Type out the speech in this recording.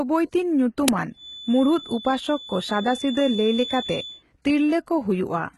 ᱯᱨᱚᱵᱚᱭᱛᱤᱱ ᱧᱩᱛᱩᱢᱟᱱ ᱢᱩᱲᱩᱫ ᱩᱯᱟᱥᱚᱠ ᱠᱚ ᱥᱟᱫᱟᱥᱤᱫᱟᱹ ᱞᱟᱹᱭ ᱞᱮᱠᱟᱛᱮ ᱛᱤᱨᱞᱟᱹ ᱠᱚ ᱦᱚᱭᱩᱜᱼᱟ ᱾